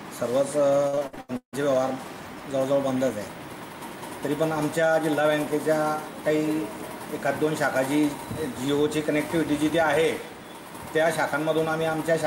सर्वच बँकांचे व्यवहार जवळजवळ बंदच आहे तरी पण आमच्या जिल्हा बँकेच्या काही एखाद दोन शाखा जी जिओची कनेक्टिव्हिटी जी ती आहे त्या शाखांमधून आम्ही आमच्या